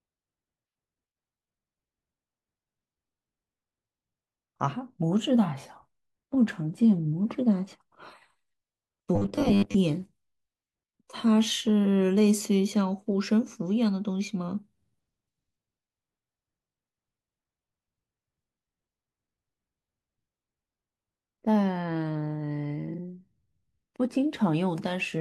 啊，拇指大小，不常见，拇指大小，不带电。它是类似于像护身符一样的东西吗？但不经常用，但